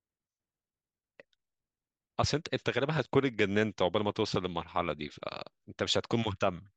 اصل انت انت غالبا هتكون اتجننت عقبال ما توصل للمرحله دي فانت مش هتكون مهتم